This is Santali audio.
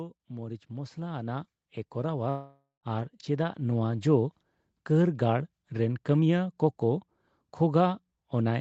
ᱫᱚ ᱢᱚᱨᱤᱪ ᱢᱚᱥᱞᱟ ᱟᱱᱟᱜ ᱮ ᱠᱚᱨᱟᱣᱼᱟ, ᱟᱨ ᱪᱮᱫᱟᱜ ᱱᱚᱣᱟ ᱡᱚ ᱠᱟᱹᱨᱜᱟᱹᱲ ᱨᱮᱱ ᱠᱟᱹᱢᱤᱭᱟᱹ ᱠᱚᱠᱚ ᱠᱷᱳᱜᱟ ᱚᱱᱟᱭ